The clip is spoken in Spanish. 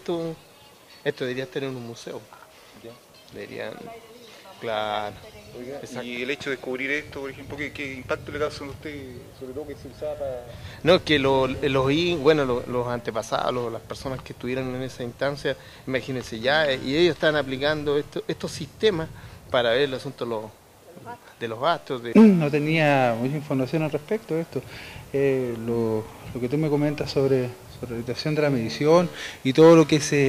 Esto debería tener un museo. Deberían. Claro. y el hecho de descubrir esto, por ejemplo, ¿qué, impacto le da a usted, sobre todo que se usaba para... No, que los bueno, los, antepasados, las personas que estuvieron en esa instancia, imagínense ya, eh, y ellos están aplicando estos sistemas para ver el asunto los de los gastos. No tenía mucha información al respecto de esto. Eh, lo, que tú me comentas sobre, la realización de la medición y todo lo que se,